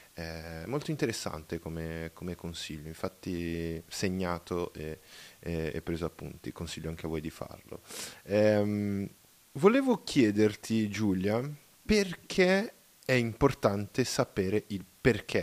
È molto interessante come, come consiglio. Infatti segnato e, e, e, preso appunti. Consiglio anche a voi di farlo. Ehm, volevo chiederti, Giulia, perché è importante sapere il perché